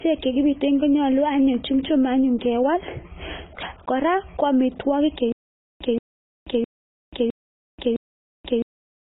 ch ekibiten konyolu anyun kewal. Kora koamitwogik chekiboen